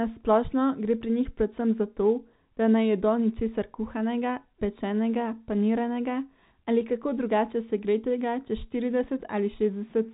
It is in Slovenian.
Na splošno gre pri njih predvsem za to, da ne jedo ničesar kuhanega, pečenega, paniranega ali kako drugače segretega čez štirideset ali šestdeset